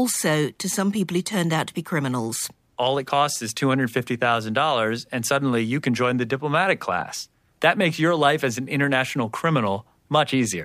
also to some people who turned out to be criminals. All it costs is $250,000, and suddenly you can join the diplomatic class. That makes your life as an international criminal much easier.